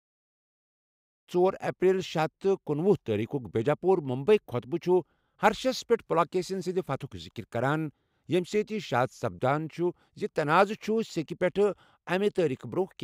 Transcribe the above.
مُفکِر چھ، وُچھان زِ ژور اپریل شے ہتھَ تہٕ کُنوُہ تٲریخُک بیجاپُور مُمبیی خوطبہٕ چھُ ہرشس پیٹھ پُلاکیسِن سٕندِ فتحُک ذکِر کران ، یمہِ سۭتۍ یہِ شاد سپدان چھُ زِ تنعاضہٕ چھُ سیکہٕ پٲٹھِ امہِ تٲریخہٕ برونہہ